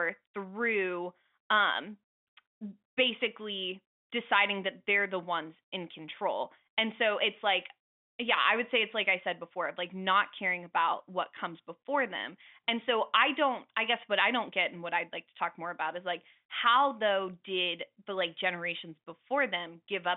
through um basically deciding that they're the ones in control and so it's like yeah, I would say it's like I said before, like not caring about what comes before them. And so I don't, I guess what I don't get and what I'd like to talk more about is like, how though did the like generations before them give up